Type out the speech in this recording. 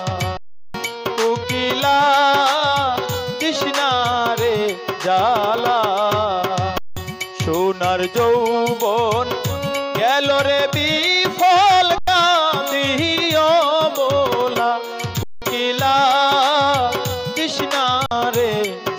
কুকিলা দিশিনারে জালা সোনার যৌবন গেল রে বিফল কাঁদি কৃষ্ণ রে